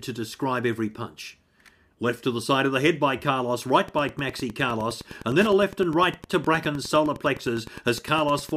to describe every punch. Left to the side of the head by Carlos, right by Maxi Carlos, and then a left and right to Bracken's solar plexus as Carlos